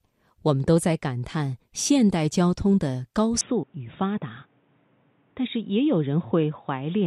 我们都在感叹现代交通的高速与发达，但是也有人会怀恋